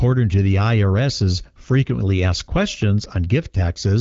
According to the IRS's frequently asked questions on gift taxes,